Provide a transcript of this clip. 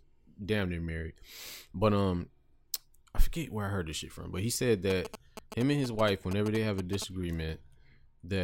damn near married, but um, I forget where I heard this shit from, but he said that him and his wife, whenever they have a disagreement, that